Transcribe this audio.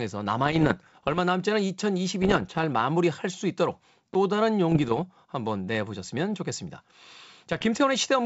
통해서 남아있는 얼마 남지 않은 2022년 잘 마무리할 수 있도록 또 다른 용기도 한번 내보셨으면 좋겠습니다. 자, 김태원의 시대음감,